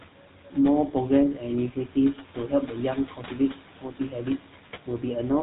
more programmes and initiatives to help the young cultivates healthy habits will be announced